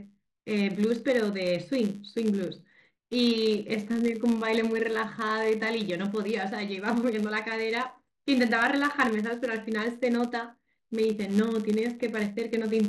eh, blues, pero de swing, swing blues. Y es también como un baile muy relajado y tal, y yo no podía, o sea, yo iba moviendo la cadera, intentaba relajarme, ¿sabes? Pero al final se nota, me dicen, no, tienes que parecer que no te